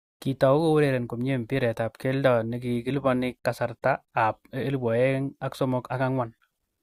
Kitau koureren komnye mbiret ab keldo nekiliponi kasarta ab 2003/04.